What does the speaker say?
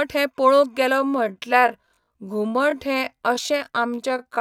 हें पळोवूंक गेलो म्हटल्यार घुमट हें अशें आमच्या